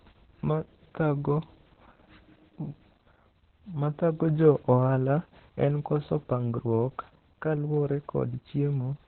mathago jo ohala en koso pangruok kaluwore kod chiemo